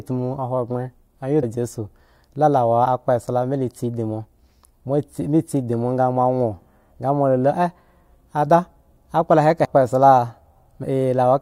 akpa sla mi si ye musidi mo ga mo ahgo ga mo la a ada akopla he awo aka akpa sla mi mi a awoaka